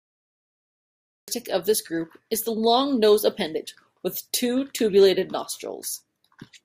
characteristic of this group is the long nose appendage with two tubulated nostrils.